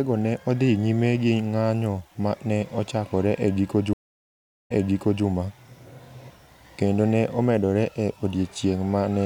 ne odhi nyime gi ng'anyo ma ne ochakore e giko juma, kendo ne omedore e odiechieng' ma ne